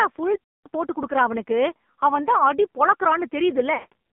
டா ஃபுல் போட்டுக் குடுக்கற அவனுக்கு? அவன் தான் அடி பொளக்குறான்னு தெரியுதில்ல?